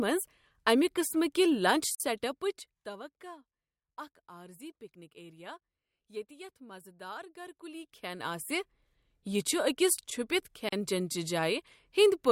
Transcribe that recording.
منٛز امہ قٕسمٕکہِ لنچ سیٹ اپٕچ توقع، اکھ عارضی پکنک ایریا ییٚتہ یتھ مزٕ دار گھر کُلی کھٮ۪ن آسہ، یہ چھ أکس چھپتھ کھین چٮ۪ن چہ جایہ ہنٛدۍ